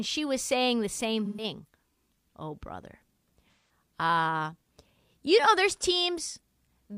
she was saying the same thing. Oh, brother. Uh, you know, there's teams